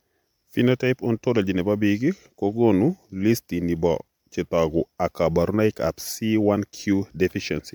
Phenotype ontology nebo biik kokoonu listini bo chetogu ak kaborunoik ab C1q deficiency